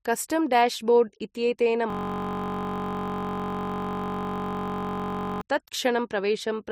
custom dashboard इत्येतेन तत्क्षणं प्रवेशं